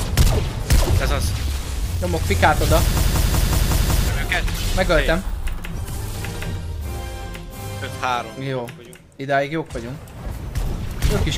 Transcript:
Ez az. Nyomok fikát oda. őket. Megöltem. 5-3. Jó. Idáig jók vagyunk. Ők is